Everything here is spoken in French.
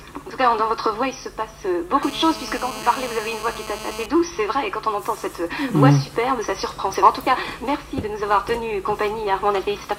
En tout cas, dans votre voix, il se passe euh, beaucoup de choses, puisque quand vous parlez, vous avez une voix qui est assez douce, c'est vrai, et quand on entend cette voix mm. superbe, ça surprend. En tout cas, merci de nous avoir tenu compagnie, Armand Nathalie, cet